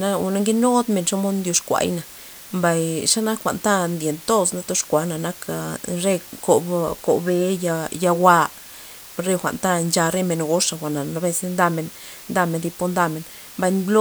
na ona nke nudmen xomod ndyoxkuayna, mbay xe nak jwa'n ta ndyentozna toxkuan nak a re kob- kob be' ya- ya gua' re jwa'nta ncha re men goxa jwa'na nabez ndamen ndamen thi po ndamen mbay